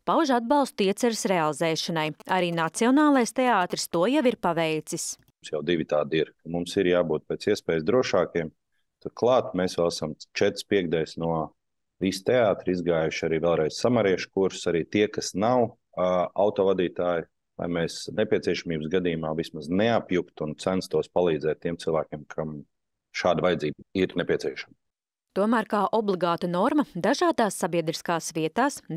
pauž atbalstu ieceras realizēšanai. Arī Nacionālais teātris to jau ir paveicis. Mums jau divi tādi ir. Mums ir jābūt pēc iespējas drošākiem. Turklāt mēs vēl esam 4-5 no visa teātra izgājuši arī vēlreiz samariešu kursus. Arī tie, kas nav uh, autovadītāji, lai mēs nepieciešamības gadījumā vismaz neapjuktu un censtos palīdzēt tiem cilvēkiem, kam šāda vajadzība ir nepieciešama. Tomēr kā obligāta norma dažādās sabiedriskās vietās